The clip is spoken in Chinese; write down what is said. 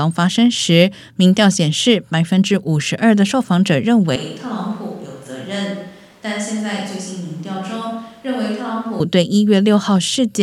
刚发生时，民调显示百分之五十二的受访者认为特朗普有责任，但现在最新民调中，认为特朗普对一月六号事件